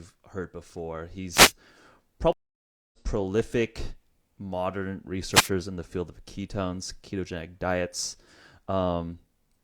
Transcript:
heard before. He's probably prolific modern researchers in the field of ketones, ketogenic diets. Um,